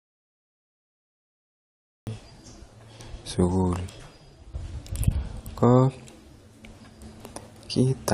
sukul ko